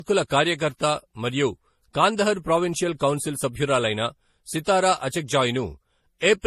హక్కుల కార్యకర్త మరియు కాందహార్ ప్రావిన్షియల్ కౌన్సిల్ సభ్యురాలైన సితార అచక్జాయ్ను, ఏప్రిల్